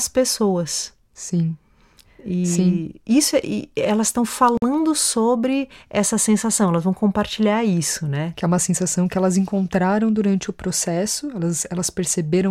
as pessoas. Sim. E Sim. isso é, e elas estão falando sobre essa sensação, elas vão compartilhar isso, né? Que é uma sensação que elas encontraram durante o processo, elas, elas perceberam